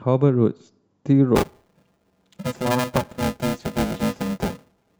Hobart Road Still Road Selarang Park Community Supervision Centre